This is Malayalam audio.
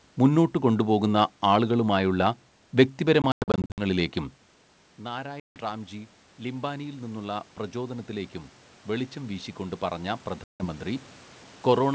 മുന്നോട്ട് കൊണ്ടുപോകുന്ന ആളുകളുമായുള്ള വ്യക്തിപരമായ ബന്ധങ്ങളിലേക്കും നാരായണ്‍ റാംജി ലിംബാനിയില്‍ നിന്നുള്ള പ്രചോദനത്തിലേക്കും വെളിച്ചം വീശിക്കൊണ്ട് പറഞ്ഞ പ്രധാനമന്ത്രി, കൊറോണ